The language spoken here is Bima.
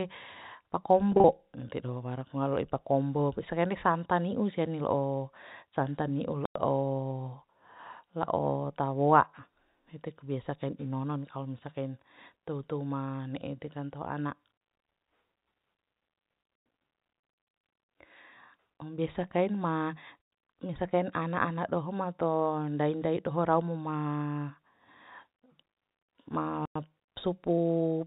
pakombo de doho warak ngara lo'i pakombo biasa kain re santa ni'u sia ni'u la'o santa ni'u la'o la'o tawoa ede ku biasa kain di nono ni kalo misa kain dou dou ma ne'e dekan ntau ana biasa kain ma misa kain ana ana ato ndai ndai doho rau mu ma ma supu